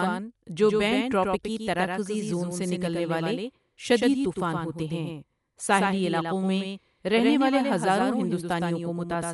طوفان، جو بین ٹراپیکی تراکزی زون سے نکلنے والے شدید طوفان ہوتے ہیں، ساحلی علاقوں میں رہنے والے ہزاروں ہندوستانیوں کو متاثر